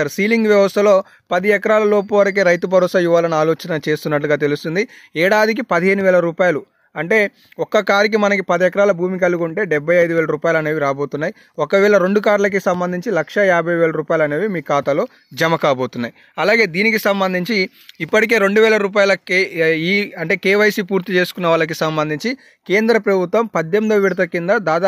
ఇచ్చారు సీలింగ్ వ్యవస్థలో పది ఎకరాల లోపు వరకే రైతు భరోసా ఇవ్వాలని ఆలోచన చేస్తున్నట్లుగా తెలుస్తుంది ఏడాదికి పదిహేను వేల రూపాయలు అంటే ఒక్క కారుకి మనకి పది ఎకరాల భూమి కలిగి ఉంటే డెబ్బై ఐదు వేల రూపాయలు అనేవి రాబోతున్నాయి ఒకవేళ రెండు కార్లకి సంబంధించి లక్ష యాభై వేల రూపాయలు అనేవి మీ ఖాతాలో జమ కాబోతున్నాయి అలాగే దీనికి సంబంధించి ఇప్పటికే రెండు వేల రూపాయల కే ఈ అంటే కేవైసీ పూర్తి చేసుకున్న వాళ్ళకి సంబంధించి కేంద్ర ప్రభుత్వం పద్దెనిమిదవ విడత కింద